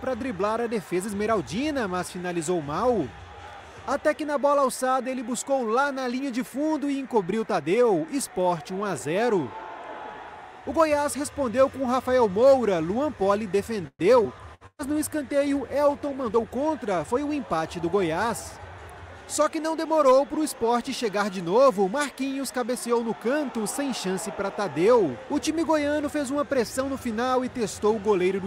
para driblar a defesa esmeraldina, mas finalizou mal. Até que na bola alçada ele buscou lá na linha de fundo e encobriu Tadeu, Esporte 1 a 0. O Goiás respondeu com Rafael Moura, Luan Poli defendeu. Mas no escanteio, Elton mandou contra, foi o um empate do Goiás. Só que não demorou para o esporte chegar de novo. Marquinhos cabeceou no canto, sem chance para Tadeu. O time goiano fez uma pressão no final e testou o goleiro do